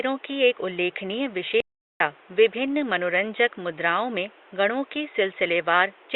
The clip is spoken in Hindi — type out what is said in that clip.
की एक उल्लेखनीय विशेषता विभिन्न मनोरंजक मुद्राओं में गणों की सिलसिलेवार